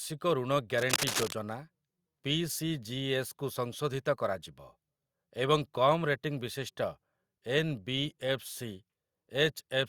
ଆଂଶିକ ଋଣ ଗ୍ୟାରେଣ୍ଟି ଯୋଜନା 'ପି. ସି. ଜି. ଏସ୍.'କୁ ସଂଶୋଧିତ କରାଯିବ, ଏବଂ କମ୍‌ ରେଟିଂ ବିଶିଷ୍ଟ 'N. B. F. C.', 'H. F.